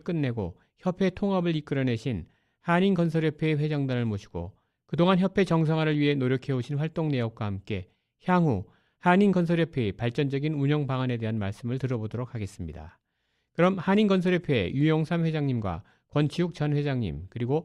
끝내고 협회 통합을 이끌어내신 한인건설협회의 회장단을 모시고 그동안 협회 정상화를 위해 노력해오신 활동 내역과 함께 향후 한인건설협회의 발전적인 운영 방안에 대한 말씀을 들어보도록 하겠습니다. 그럼 한인건설협회 유영삼 회장님과 권치욱 전 회장님 그리고